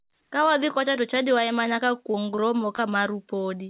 Ka wadhi kocha to chadiwa ema nyaka kuong romo ka marwu podi.